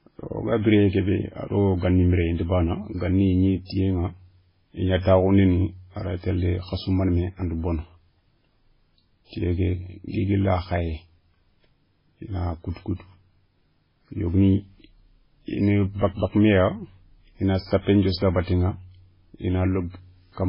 Wo ga biréyé ké bé a do gani mbiréyé inta bana gani gni tiyeηa i gna takhoundini, a raya télé khassou mané mé anta bono tiyé ké guili guila khayé na koutou koutou yogoni i na baka baka mé ya ina sapé ndiossi da batéηa i na logui kamou,